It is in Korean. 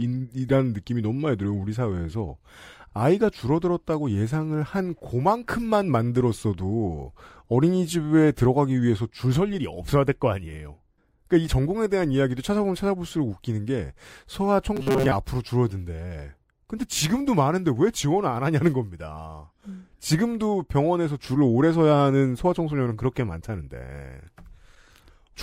인 느낌이 너무 많이 들어요 우리 사회에서 아이가 줄어들었다고 예상을 한고만큼만 만들었어도 어린이집에 들어가기 위해서 줄 설 일이 없어야 될 거 아니에요. 그러니까 이 전공에 대한 이야기도 찾아보면 찾아볼수록 웃기는 게 소아 청소년이 앞으로 줄어든데 근데 지금도 많은데 왜 지원을 안 하냐는 겁니다. 음. 지금도 병원에서 줄을 오래 서야 하는 소아청소년은 그렇게 많다는데